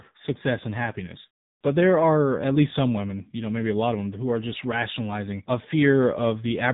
success and happiness. But there are at least some women, you know, maybe a lot of them, who are just rationalizing a fear of the